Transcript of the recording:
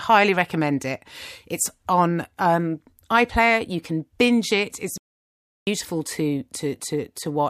highly recommend it. It's on um, iPlayer. You can binge it. It's beautiful to to to to watch.